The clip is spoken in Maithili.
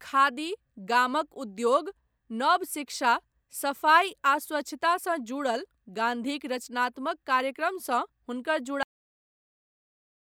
खादी, गामक उद्योग, नव शिक्षा, सफाई आ स्वच्छता सँ जुड़ल गान्धीक रचनात्मक कार्यक्रमसँ हुनकर जुड़ाव